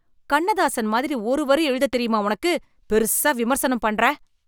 கண்ணதாசன் மாதிரி ஒரு வரி எழுத தெரியுமா உனக்கு, பெருசா விமர்சனம் பண்ற?